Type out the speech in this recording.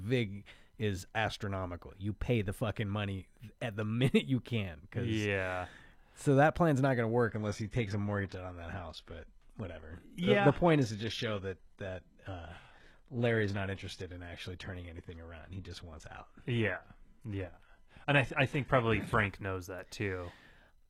vig is astronomical. You pay the fucking money at the minute you can. Cause, yeah. So that plan's not going to work unless he takes a mortgage out on that house. But whatever. Yeah. The, the, point is to just show that that uh, Larry's not interested in actually turning anything around. He just wants out. Yeah. Yeah. And I th- I think probably Frank knows that too.